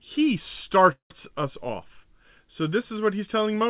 He starts us off. So this is what he's telling